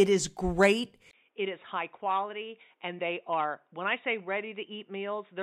It is great. It is high quality. And they are, when I say ready to eat meals, they're